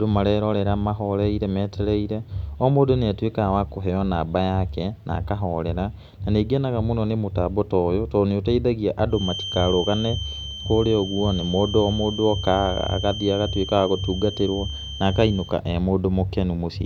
marerorera mahoreire metereire, o mũndũ nĩ atuĩkaga wa kũheo namba yake na akahorera, na nĩ ngenaga mũno nĩ mũtamabo toyũ tondũ nĩ ũteithagia andũ matigarũgane kũrĩa ũguo na mundũ oka agathiĩ agatuĩka wa gũtungatĩrwo na akainũka ee mũndũ mũkenu mũciĩ-inĩ